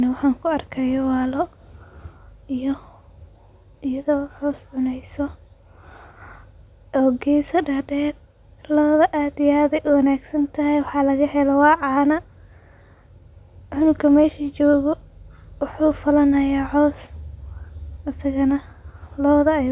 waxan kuu arkayo waa lo'o, iyado coos cuneyso oo gesa derder, lo'oda aad iyo aad ayay uwanagsantahy, waxa lagahelo waa cano, cunuga mesha jogo wuxu falanayaa coos, asaganah lo'oda ayu